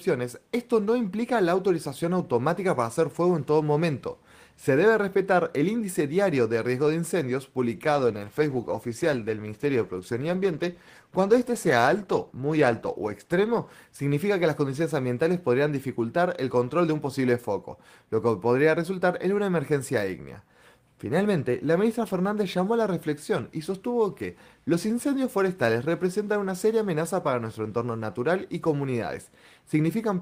excepciones, esto no implica la autorización automática para hacer fuego en todo momento. Se debe respetar el índice diario de riesgo de incendios publicado en el Facebook oficial del Ministerio de Producción y Ambiente. Cuando este sea alto, muy alto o extremo, significa que las condiciones ambientales podrían dificultar el control de un posible foco, lo que podría resultar en una emergencia ígnea. Finalmente, la ministra Fernández llamó a la reflexión y sostuvo que los incendios forestales representan una seria amenaza para nuestro entorno natural y comunidades. Significan